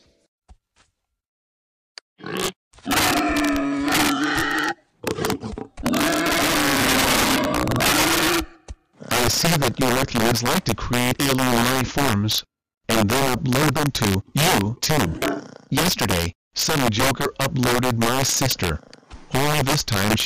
I see that you Earthlings like to create alien life forms, and then upload them to YouTube. Yesterday, some joker uploaded my sister. Only this time she